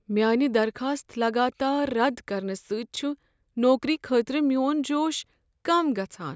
میٲنہِ درخاست لگاتار رد کرنہٕ سۭتۍ چھُ نوکری خٲطرٕ میٛون جوش کم گژھان۔